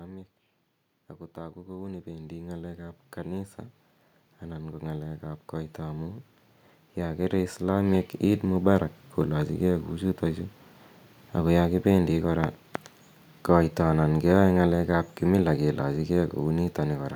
Islamiek ako tagu ko uni pendi ng'alek ap Kanisa anan ko ng'alek ap koito amu ya kere Islamiek Eid Mubarak kolachi gei kou chutachu. Ako ya kipendi koito anan keyae ng'alek ap kimila kilachigei kou nitani kora.